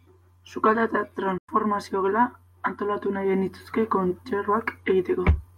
Sukaldea eta transformazio gela antolatu nahi genituzke kontserbak egiteko.